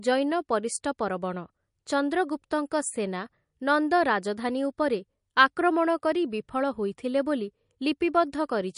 ଜୈନ ପରିଷ୍ଟପରବଣ, ଚନ୍ଦ୍ରଗୁପ୍ତଙ୍କ ସେନା ନନ୍ଦ ରାଜଧାନୀ ଉପରେ ଆକ୍ରମଣ କରି ବିଫଳ ହୋଇଥିଲେ ବୋଲି ଲିପିବଦ୍ଧ କରିଛନ୍ତି